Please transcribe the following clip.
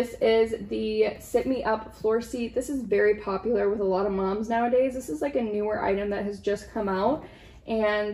is the Sit Me Up floor seat. This is very popular with a lot of moms nowadays. This is like a newer item that has just come out and